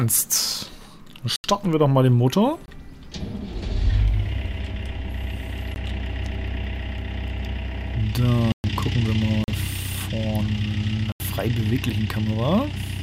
ernst. Dann starten wir doch mal den Motor. Dann gucken wir mal von frei beweglichen Kamera.